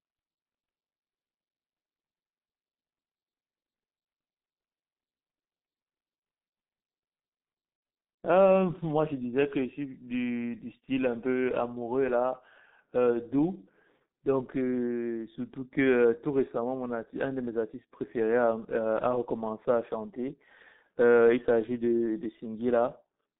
Euh, moi, je disais que je suis du, du style un peu amoureux, là, euh, doux. Donc, euh, surtout que euh, tout récemment, mon arti- un de mes artistes préférés a, euh, a recommencé à chanter. Euh, il s'agit de, de Singila.